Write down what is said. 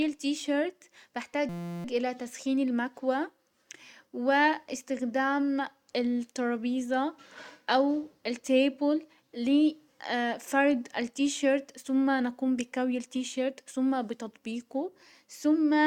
التيشيرت بحتاج الى تسخين المكواة واستخدام الترابيزة او التيبول لفرد التيشيرت، سم نقوم بكوي التيشيرت، سم بتطبيقه، سم